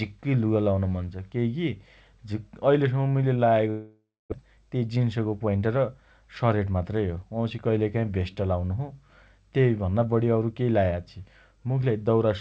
झिक्कै लुगा लाउन मन छ । केइकी झिक् अहिलेसम्म मुइले लाएको तेइ जिन्सको प्वाइन्ट र सरेट मात्रै हो । वाउँछी कहिलेकाहीँ भेस्ट लाउनो छु । तेइ भन्ना बढी अरु केइ लाया आच्छि । मुखी दाउरा